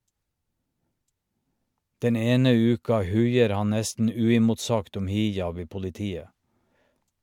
Den ene uka huier han nesten uimotsagt om hijab i politiet.